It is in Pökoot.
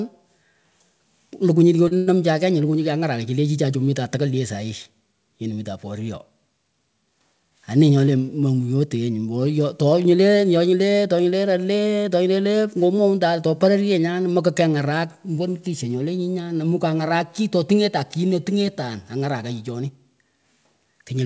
lukuh nyine kyonamchan keyh nyun klukihnyuh kyangarakah chi lechicha chimitan tkul yeh sahii chini mitan poryooh anih nyoleh mambo yoteenyun ombo wolo toyiyoh toh nyileh toh nyileh toh nyileh nyarah leh toh nyileh komwounyih tagh toh pareryenyan mekah kengarak mbo nikisyah nyoleh nyinyan amukah ngarak chih totingetan kiineh tingehtan angarakah chichonih knyul